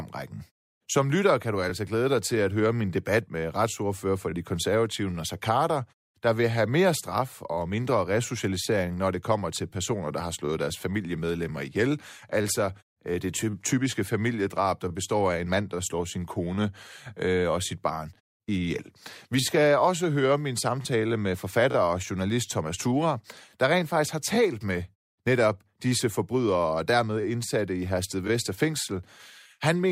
programrækken. Som lytter kan du altså glæde dig til at høre min debat med retsordfører for de konservative Nasser Carter, der vil have mere straf og mindre resocialisering, når det kommer til personer, der har slået deres familiemedlemmer ihjel. Altså øh, det typiske familiedrab, der består af en mand, der slår sin kone øh, og sit barn ihjel. Vi skal også høre min samtale med forfatter og journalist Thomas Thura, der rent faktisk har talt med netop disse forbrydere og dermed indsatte i Hersted Vester Fængsel, han